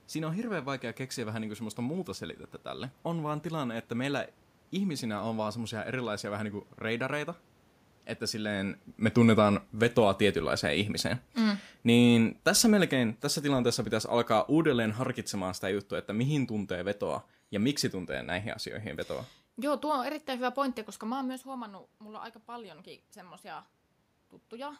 siinä on hirveän vaikea keksiä vähän niin kuin semmoista muuta selitettä tälle. On vaan tilanne, että meillä ihmisinä on vaan semmoisia erilaisia vähän niin kuin reidareita, että silleen me tunnetaan vetoa tietynlaiseen ihmiseen. Mm. Niin tässä melkein, tässä tilanteessa pitäisi alkaa uudelleen harkitsemaan sitä juttua, että mihin tuntee vetoa ja miksi tuntee näihin asioihin vetoa. Joo, tuo on erittäin hyvä pointti, koska mä oon myös huomannut, mulla on aika paljonkin semmoisia tuttuja